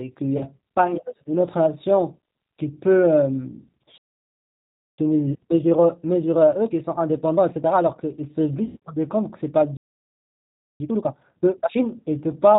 et qu'il n'y a pas une, une autre nation qui peut euh, se mes- mesurer, mesurer à eux, qui sont indépendants, etc. Alors qu'ils se sont vite rendus compte que c'est pas du tout le cas. Que la Chine, elle ne peut pas